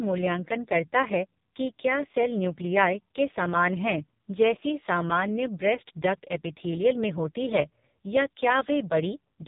मूल्यांकन करता है कि क्या सेल न्यूक्ली के समान हैं जैसी सामान्य ब्रेस्ट डक्ट एपिथीलियल में होती है या क्या वे बड़ी,